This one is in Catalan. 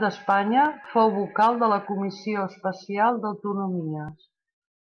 d'Espanya fou vocal de la Comissió Especial d'Autonomies.